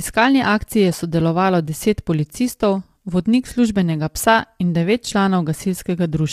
iskalni akciji je sodelovalo deset policistov, vodnik službenega psa in devet članov gasilskega